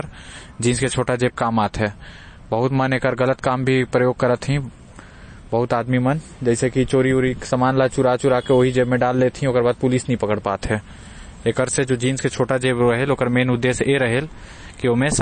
रखा सकत हे बहुत मन एंकर गलत काम म भी प्रयोग